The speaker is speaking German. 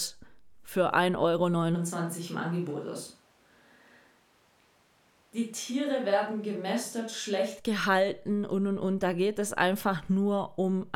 für 1,29 Euro im Angebot ist die Tiere werden gemästet, schlecht gehalten und und und. Da geht es einfach nur um